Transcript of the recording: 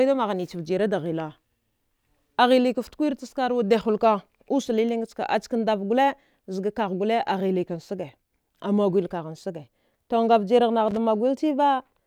dadghidamagha nichvjira da ghila aghilikaftwirta skarwa dahuilka us liling ska askandav gole zga kaghgole aghilkan ngsage amagwilkaghan saga to ngavjiranghagh da magwilchiva